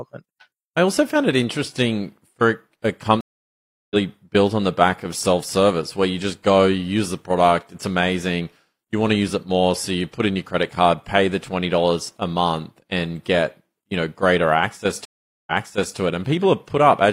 I also found it interesting for a company really built on the back of self service, where you just go, you use the product, it's amazing. You want to use it more, so you put in your credit card, pay the twenty dollars a month, and get you know greater access to it. And people have put up, as